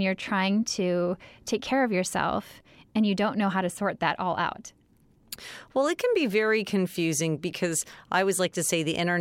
you're trying to take care of yourself and you don't know how to sort that all out. Well, it can be very confusing because I always like to say the